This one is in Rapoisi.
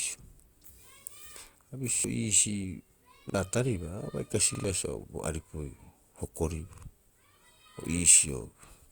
Ha bisio iisii raataribaa, a bai kasibaa sa bo aripui hokoriboo iisio